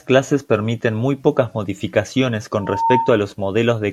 clases permiten muy pocas modificaciones con respecto a los modelos de